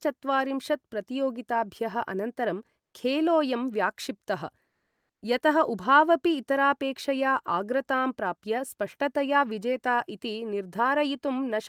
अष्टचत्वारिंशत् प्रतियोगिताभ्यः अनन्तरं खेलोयं व्याक्षिप्तः, यतः उभावपि इतरापेक्षया आग्रतां प्राप्य स्पष्टतया विजेता इति निर्धारयितुं न